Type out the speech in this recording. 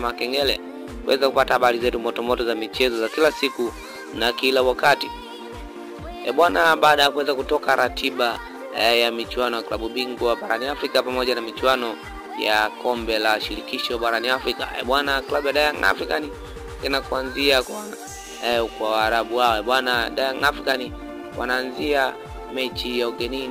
alama kengele uweze kupata habari zetu moto moto za michezo za kila siku na kila wakati. E bwana, baada ya kuweza kutoka ratiba e, ya michuano ya klabu bingwa barani Afrika pamoja na michuano ya kombe la shirikisho barani Afrika e bwana, klabu ya Young African tena kuanzia kwa e, kwa Waarabu wao e bwana, Young African wanaanzia mechi ya ugenini